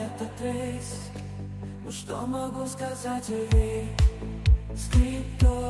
этот рейс Ну что могу сказать, Эви Скриптою